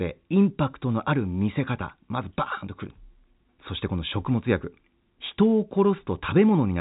でインパクトのある見せ方まずバーンとくるそしてこの食物薬人を殺すと食べ物にな